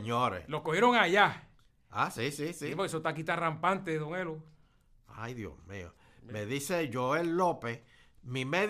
señores. Los cogieron allá. Ah, sí, sí, sí. eso está aquí rampante, don Elo. Ay, Dios mío. Me dice Joel López. Mi médico